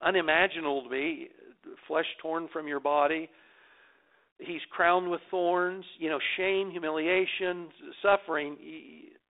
unimaginable to me flesh torn from your body. He's crowned with thorns, you know, shame, humiliation, suffering.